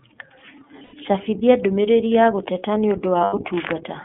cabithia ndũmĩrĩri ya gũteta niũundu wa ũtungata